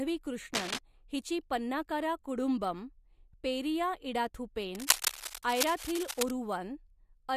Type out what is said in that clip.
कृष्णन हिची 'पन्नाकारा कुडुंबम', 'पेरिया इडाथू पेन', 'आयराथिल ओरुवन',